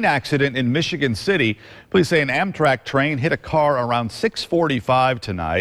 accident in Michigan City. Police say an Amtrak train hit a car around 645 tonight